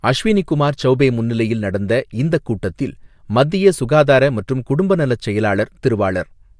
அஷ்வினி குமார் சௌபே முன்னிலையில் நடந்த இந்தக் கூட்டத்தில், மத்திய சுகாதார மற்றும் குடும்ப நலச் செயலாளர் திருவாளர்.